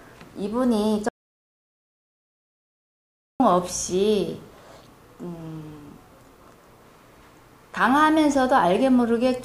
이분이 좀 없이 음 강하면서도 알게 모르게